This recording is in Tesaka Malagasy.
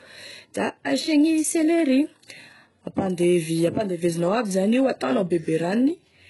da asiagny céléri ampandevy hampandevezinao aby za y io ataonao bebe ranony